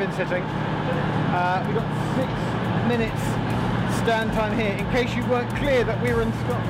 been sitting uh, we've got six minutes Stand time here. In case you weren't clear that we were in Scotland,